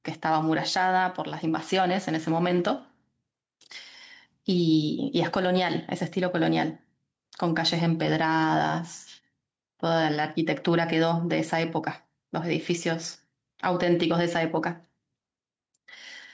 que estaba amurallada por las invasiones en ese momento y, y es colonial, es estilo colonial, con calles empedradas, toda la arquitectura quedó de esa época, los edificios auténticos de esa época.